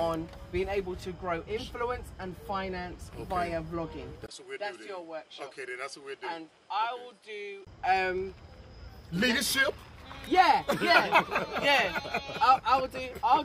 on being able to grow influence and finance okay. via vlogging. That's what we're doing. That's do, your then. workshop. Okay, then that's what we're doing. And I will do um, leadership. Yeah, yeah, yeah. I, I do. I will